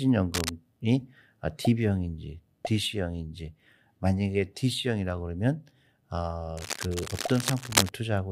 퇴직연금이 아, DB형인지 DC형인지 만약에 DC형이라고 그러면 어, 그 어떤 상품을 투자하고